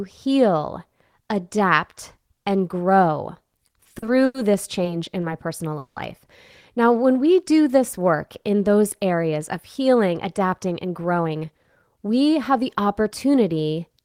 heal, adapt, and grow through this change in my personal life. Now, when we do this work in those areas of healing, adapting, and growing, we have the opportunity